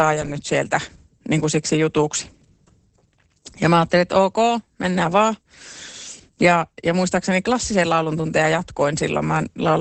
saada nyt sieltä niin kuin siksi jutuksi. Ja mä ajattelin, että ok, mennään vaan. Ja, ja muistaakseni klassisen laulun tunteja jatkoin silloin. Mä oon